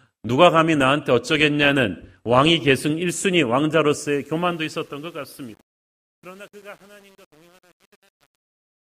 누가 감히 나한테 어쩌겠냐는 왕이 계승 1순위 왕자로서의 교만도 있었던 것 같습니다. 그러나 그가 하나님과 동행하는 믿음의 사람이었다면